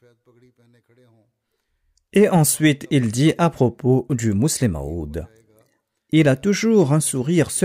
Et ensuite, il dit à propos du musulman Il a toujours un sourire sur